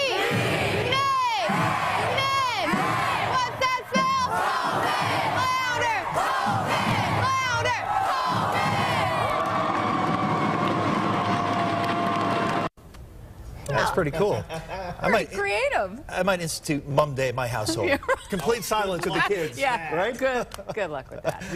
That's pretty cool. I might, creative. I might institute Mum Day at my household. Complete silence with the kids. Yeah, right. Good. Good luck with that. You